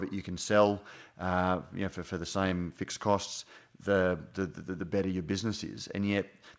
it you can sell, uh, you know, for, for the same fixed costs, the, the, the, better your business is. And yet,